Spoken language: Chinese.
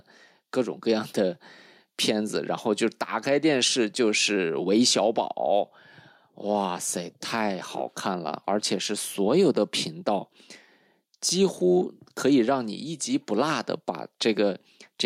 各种各样的片子。然后就打开电视就是韦小宝，哇塞，太好看了！而且是所有的频道，几乎可以让你一集不落的把这个这